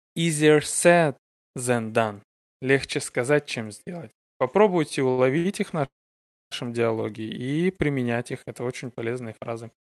easier said than done. Легче сказать, чем сделать. Попробуйте уловить их в нашем диалоге и применять их. Это очень полезные фразы.